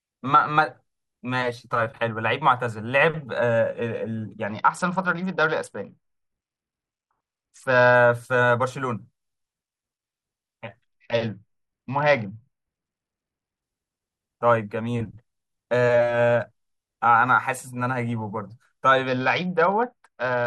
ما ما ماشي طيب حلو لعيب معتزل لعب آه ال... ال... يعني احسن فتره ليه في الدوري الاسباني في في برشلونه حلو مهاجم طيب جميل آه انا حاسس ان انا هجيبه برضه طيب اللعيب دوت آه